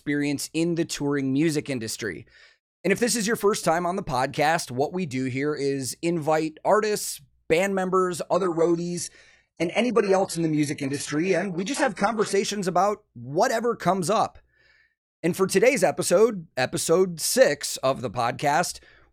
experience in the touring music industry. And if this is your first time on the podcast, what we do here is invite artists, band members, other roadies, and anybody else in the music industry, and we just have conversations about whatever comes up. And for today's episode, episode six of the podcast,